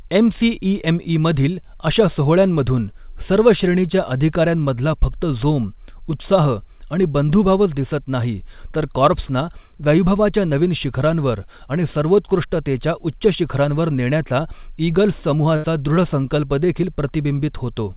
MCEME मधील अशा सोहळ्यांमधून, सर्व श्रेणीच्या अधिकाऱ्यांमधला फक्त जोम, उत्साह आणि बंधुभावच दिसत नाही, तर कॉर्प्सना वैभवाच्या नवीन शिखरांवर आणि सर्वोत्कृष्टतेच्या उच्च शिखरांवर नेण्याचा ईगल्स समूहाचा दृढसंकल्प देखील प्रतिबिंबित होतो.